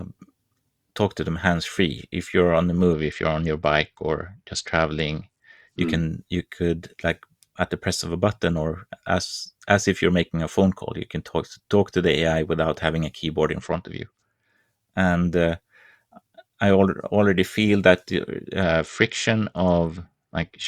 talk to them hands free if you're on the move, if you're on your bike or just traveling. You mm. can you could like at the press of a button or as as if you're making a phone call, you can talk talk to the AI without having a keyboard in front of you and uh, I al- already feel that uh, uh friction of like